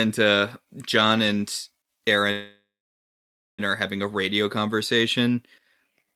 and uh, John and Aeryn are having a radio conversation